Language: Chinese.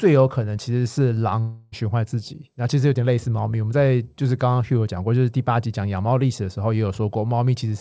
最有可能其实是狼驯化自己，那其实有点类似猫咪。我们在就是刚刚 h u g h 讲过，就是第八集讲养猫历史的时候也有说过，猫咪其实